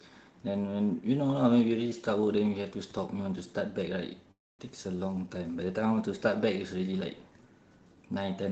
then when you know lah when you already start work then you have to stop you want to start back right it takes a long time by the time I want to start back it's already nine ten